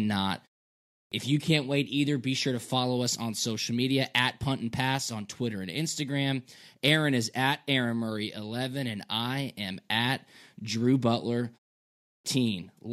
cannot If you can't wait either, be sure to follow us on social media at Punt and Pass on Twitter and Instagram. Aaron is at Aaron Murray 11, and I am at Drew Butler 13.